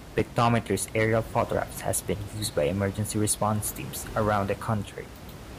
Pictometry's aerial photographs have been used by emergency response teams around the country.